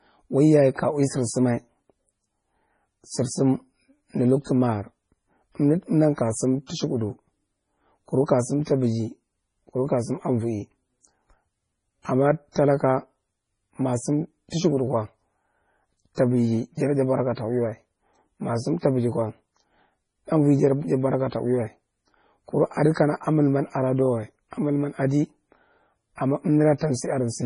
wai yaye ka ui sarsama, sarsam nir loktu mahar, amdi amdan ka sam tashukud, kunu ka sam ta baji, kum ka sam anvu’i. amma talaka maya sam toshkud kuwa tabaji sada jadi daadra kaya ta u’i wa. Maya sam ta baji amuuni jada jadi duran kaya ta ui wa. Kuru kana a milman ada adnwa wa, a mu’lman ada amma amdora ta nsi are nsi.